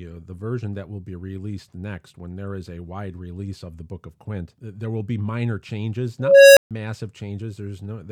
uh, the version that will be released next, when there is a wide release of the Book of Quint, there will be minor changes, massive changes. There's no,